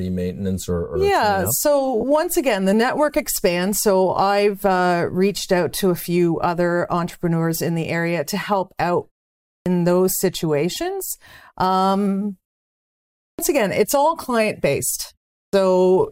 maintenance or? or yeah. So once again, the network expands. So I've uh, reached out to a few other entrepreneurs in the area to help out in those situations. Um, once again, it's all client based. So